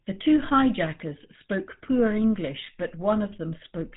The two hijackers spoke poor English, but one of them spoke